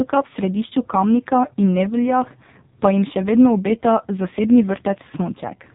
v središču Kamnika in Nevljah pa jim še vedno obeta zasebni vrtec Sonček.